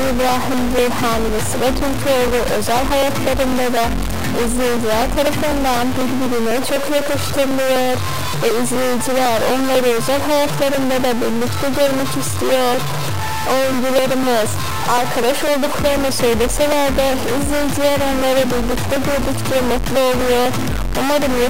İbrahim Ceyhan ve Sıla Türkoğlu özel hayatlarında da izleyiciler tarafından birbirine çok yakıştırılıyor ve izleyiciler onları özel hayatlarında da birlikte görmek istiyor. Oyuncularımız arkadaş olduklarını söyleseler de izleyiciler onları birlikte gördükçe mutlu oluyor. Umarım